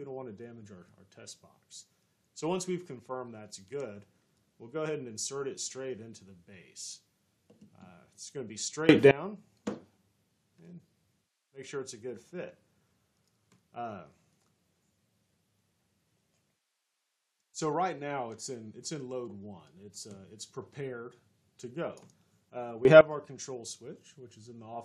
don't want to damage our, our test box. So once we've confirmed that's good, we'll go ahead and insert it straight into the base. Uh, it's going to be straight down and make sure it's a good fit. Uh, so right now it's in it's in load one. It's uh, it's prepared to go. Uh, we have our control switch, which is in the off